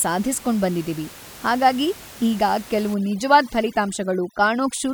ಸಾಧಿಸ್ಕೊಂಡ್‌ ಬಂದಿದೀವಿ, ಹಾಗಾಗಿ ಈಗ ಕೆಲ್ವು ನಿಜ್ವಾದ್ ಫಲಿತಾಂಶಗಳು ಕಾಣೋಕ್ ಶುರು